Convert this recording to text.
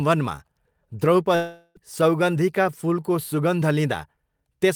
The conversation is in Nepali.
वनमा द्रौपदीले सौगन्धिका फुलको सुगन्ध लिँदा